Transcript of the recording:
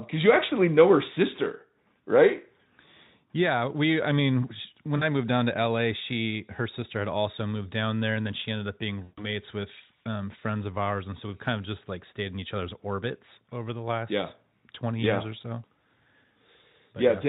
um, you actually know her sister, right? Yeah, we. I mean, when I moved down to LA, she her sister had also moved down there, and then she ended up being roommates with um, friends of ours, and so we've kind of just like stayed in each other's orbits over the last yeah. twenty yeah. years or so. But, yeah, yeah,